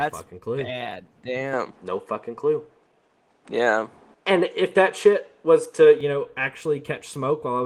That's fucking clue. Bad. Damn. No fucking clue. Yeah. And if that shit was to, you know, actually catch smoke while I